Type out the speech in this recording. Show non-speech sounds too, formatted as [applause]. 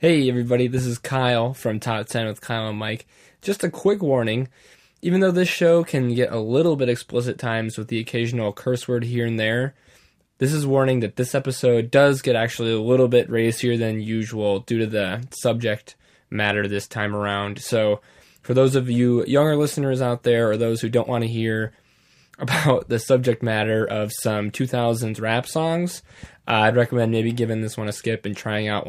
Hey, everybody, this is Kyle from Top 10 with Kyle and Mike. Just a quick warning even though this show can get a little bit explicit times with the occasional curse word here and there, this is warning that this episode does get actually a little bit racier than usual due to the subject matter this time around. So, for those of you younger listeners out there or those who don't want to hear [laughs] about the subject matter of some 2000s rap songs, uh, I'd recommend maybe giving this one a skip and trying out